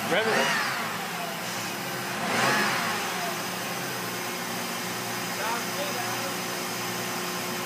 Rev it.